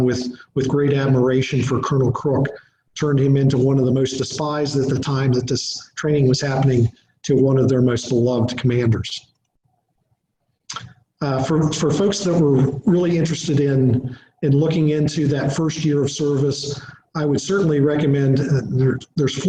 with, with great admiration for Colonel Crook. Turned him into one of the most despised at the time that this training was happening to one of their most beloved commanders. Uh, for, for folks that were really interested in, in looking into that first year of service, I would certainly recommend, uh, there, there's